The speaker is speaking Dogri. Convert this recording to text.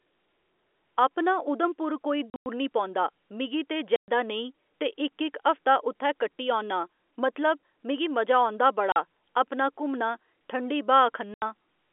अपना उधमपुर कोई दूर निं पौंदा मिगी ते जैदा नेईं ते इक इक हफ्ता उत्थै कट्टी औना मतलब मिगी मजा औंदा बड़ा अपना घुमना ठंडी ब्हाऽ खन्ना